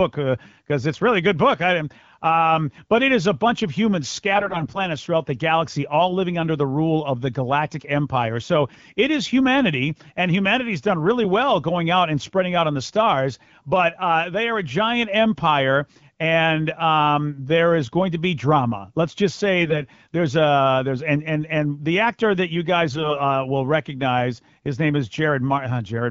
book because uh, it's really good book. I um, but it is a bunch of humans scattered on planets throughout the galaxy, all living under the rule of the Galactic Empire. So it is humanity, and humanity's done really well going out and spreading out on the stars. But uh, they are a giant empire, and um, there is going to be drama. Let's just say that there's a there's and and and the actor that you guys uh, uh will recognize, his name is Jared Martin. Uh, Jared